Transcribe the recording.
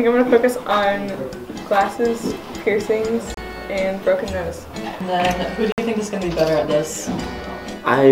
I'm gonna focus on glasses, piercings, and broken nose. And then, who do you think is going to be better at this? I'm